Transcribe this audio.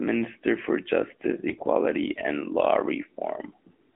Minister for Justice, Equality and Law Reform.